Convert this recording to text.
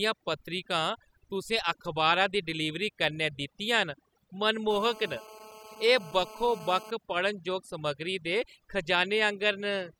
पत्रिकां तुसें अखबारा दी डलीवरी कन्नै दित्तियां न, मनमोह्क न। एह् बक्खो-बक्ख पढ़नजोग समग्री दे खजाने आंगर न।